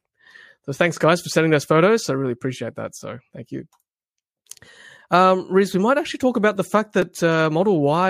So thanks, guys, for sending those photos. I really appreciate that. So, thank you. Um, Riz, we might actually talk about the fact that uh, Model Y